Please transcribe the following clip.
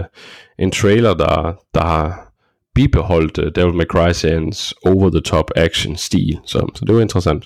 en trailer, der, der har bibeholdt øh, Devil May cry Sands over over-the-top action-stil, så, så det var interessant.